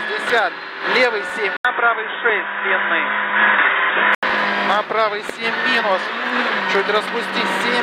60. Левый 7, на правый 6 длинный на правый 7 минус. Чуть распусти 7,